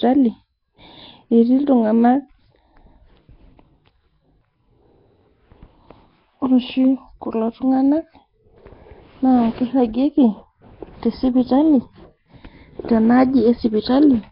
sipitali etii ltung'ana ore shii kuloo ltung'anak naa keragekii te sipitali tana aaji e sipitali